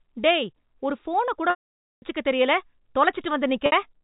டேய் ! ஒரு ஃபோன கூட வச்சுக்கத் தெரியல, தொலச்சிட்டு வந்து நிக்கிற.